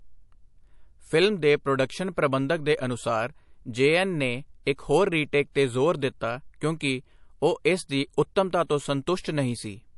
Film ਦੇ production ਪ੍ਰਬੰਧਕ ਦੇ ਅਨੁਸਾਰ, ਜੈਅਨ ਨੇ ਇੱਕ ਹੋਰ ਰੀਟੇਕ 'ਤੇ ਜ਼ੋਰ ਦਿੱਤਾ ਕਿਉਂਕਿ ਉਹ ਇਸ ਦੀ ਉੱਤਮਤਾ ਤੋਂ ਸੰਤੁਸ਼ਟ ਨਹੀਂ ਸੀ।